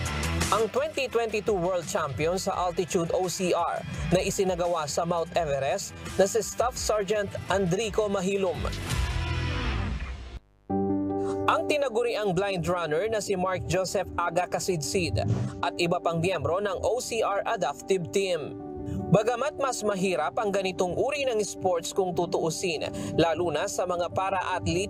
Ang 2022 World Champion sa Altitude OCR na isinagawa sa Mount Everest na si Staff Sergeant Andrico Mahilom. Ang tinaguri ang blind runner na si Mark Joseph Aga Kasidsid at iba pang miyembro ng OCR Adaptive Team. Bagamat mas mahirap ang ganitong uri ng sports kung tutuusin, lalo na sa mga para-athlete